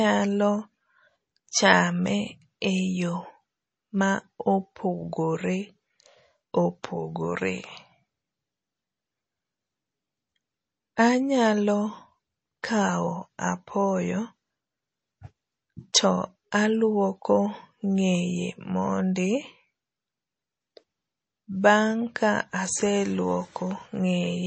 anyalo chame e yo ma opogore opogore. Anyalo kaw apoyo to aluoko ng'eye mondi. Bang' ka aseluoko ng'eye